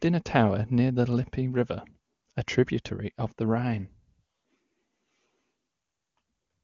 in a tower near the Lippe River, a tributary of the Rhine.